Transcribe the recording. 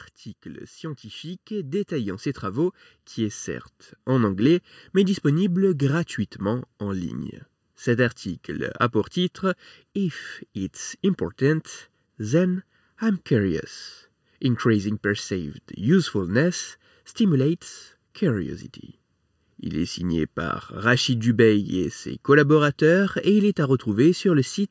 l'article scientifique détaillant ces travaux qui est certes en anglais, mais disponible gratuitement en ligne. Cet article a pour titre If it's important, Then I'm curious. Increasing perceived usefulness stimulates curiosity. Il est signé par Rachid Dubey et ses collaborateurs et il est à retrouver sur le site